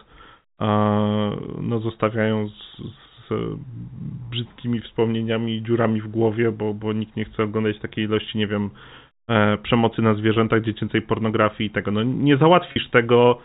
e, no zostawiają z, z brzydkimi wspomnieniami i dziurami w głowie, bo, bo nikt nie chce oglądać takiej ilości, nie wiem, e, przemocy na zwierzętach, dziecięcej pornografii i tego. No nie załatwisz tego